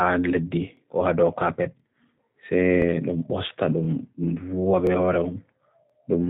hard lady, koha do kapet, se lum bosta lum buwabia warawum, lum